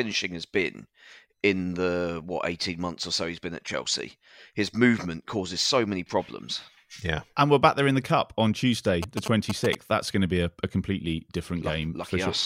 finishing has been, in the what 18 months or so he's been at Chelsea. His movement causes so many problems. Yeah. And we're back there in the cup on Tuesday, the 26th. That's going to be a, a completely different L- game. Lucky us.